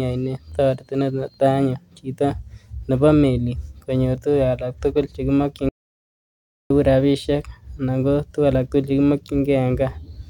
ainet. Toreti tukchuto anyun chito nebo melit konyor tuguk alaktugul chegimakienge cheurabisiek anan ko tuguk alaktugul chegimakin nge en kaa